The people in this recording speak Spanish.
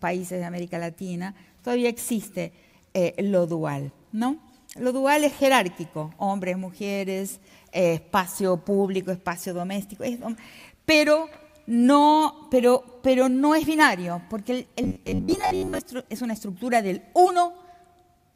países de América Latina, todavía existe eh, lo dual, ¿no? Lo dual es jerárquico, hombres, mujeres, eh, espacio público, espacio doméstico, pero no, pero, pero no es binario, porque el, binarismo es una estructura del uno